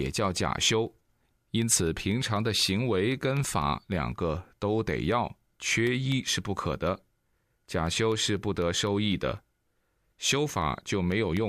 叫假修。因此，平常的行为跟法两个都得要，缺一是不可的。假修是不得收益的，修法就没有用